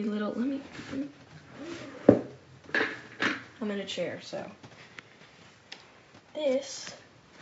little, let me, I'm in a chair, so this